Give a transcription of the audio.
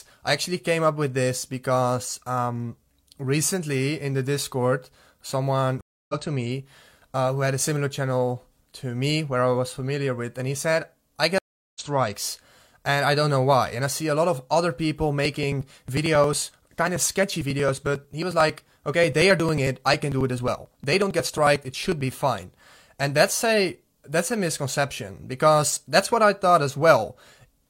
i actually came up with this because um, recently in the discord someone out to me uh, who had a similar channel to me where I was familiar with, and he said, I get strikes and I don't know why. And I see a lot of other people making videos, kind of sketchy videos, but he was like, okay, they are doing it, I can do it as well. They don't get striked, it should be fine. And that's a that's a misconception because that's what I thought as well.